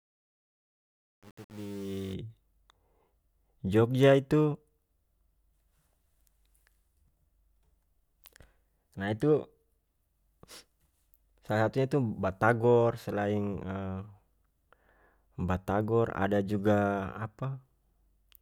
ini untuk di jogja itu nah itu salah satunya itu b- batagor selain batagor ada juga apa